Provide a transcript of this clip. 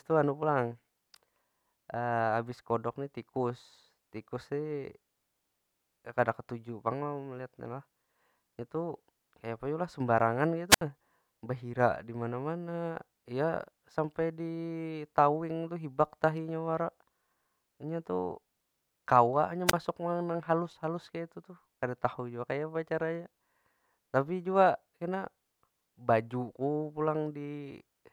tu anu pulang, habis kodok ni tikus. Tikus ni, ya kada ketuju pang melihat nya tu lah. Itu kaya apa yu lah? Sembarangan kaytu nah. Bahira dimana- mana. Ya sampai di tu hibak tahinya wara. Inya tu kawa nya masuk nang halus- halus kaytu tu. Kada tahu jua kaya apa caranya? Tapi jua kena, bajuku pulang di.